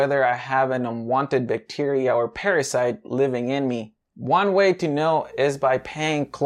whether I have an unwanted bacteria or parasite living in me? One way to know is by paying close